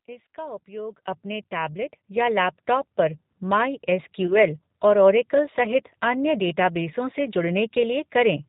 इसका उपयोग अपने टैबलेट या लैपटॉप पर माई एस क्यू एल. और ओरेकल सहित अन्य डेटाबेसों से जुड़ने के लिए करें।